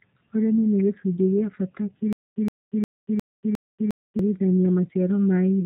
ũrĩmi ni gĩcunjĩ gĩa bata kĩrĩa gũciarithania maciaro ma irio.